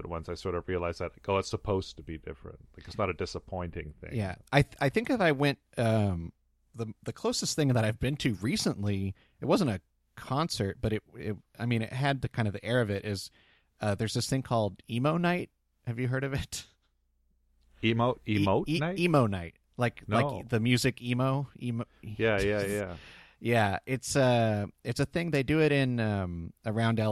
it once I sort of realized that like, oh, it's supposed to be different. Like it's not a disappointing thing. Yeah, I th- I think if I went um the the closest thing that I've been to recently, it wasn't a concert, but it, it I mean, it had the kind of the air of it. Is uh, there's this thing called emo night? Have you heard of it? Emo emo e- night. E- emo night, like no. like the music emo emo. Yeah, yeah, yeah. yeah, it's a uh, it's a thing. They do it in um, around